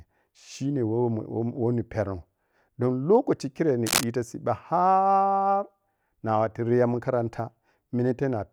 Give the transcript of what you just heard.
shine wo woh ni peno. Don lokaci khare na ɓita cibba har nagha watu rhi ya makaman minate nigha